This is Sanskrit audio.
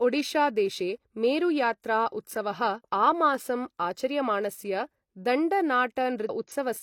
ओडिशादेशे मेरुयात्रा उत्सवः आमासं आचर्यमाणस्य दण्ड नाट नृत्य उत्सवस्य